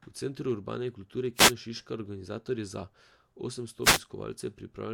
V Centru urbane kulture Kino Šiška organizatorji za osemsto obiskovalcev pripravljajo